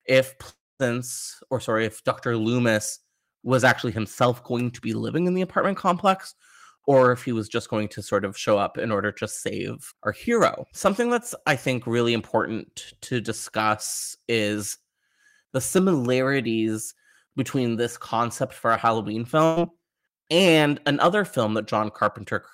if Pleasence, or sorry, if Dr. Loomis was actually himself going to be living in the apartment complex or if he was just going to sort of show up in order to save our hero. Something that's, I think, really important to discuss is the similarities between this concept for a Halloween film and another film that John Carpenter